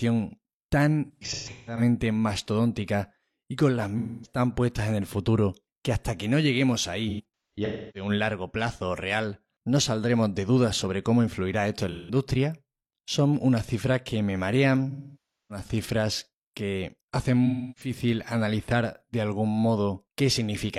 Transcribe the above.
operación tan exageradamente mastodóntica y con las tan puestas en el futuro que hasta que no lleguemos ahí, y hablo de un largo plazo real, no saldremos de dudas sobre cómo influirá esto en industria. Son unas cifras que me marean, cifras que hace muy difícil analizar de algún modo qué significa